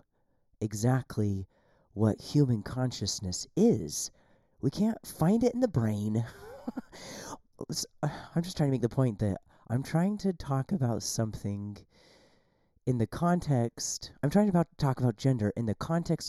exactly what human consciousness is. We can't find it in the brain. I'm just trying to make the point that I'm trying to talk about something in the context. I'm trying to talk about gender in the context